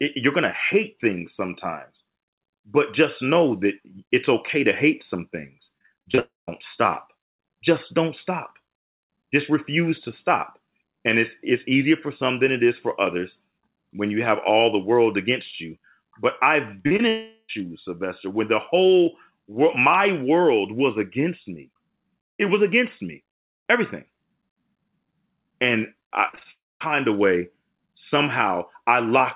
you're going to hate things sometimes. But just know that it's okay to hate some things. Just don't stop. Just don't stop. Just refuse to stop. And it's it's easier for some than it is for others when you have all the world against you. But I've been in shoes, Sylvester, when the whole my world was against me. It was against me, everything. And I, some kind of way, somehow, I locked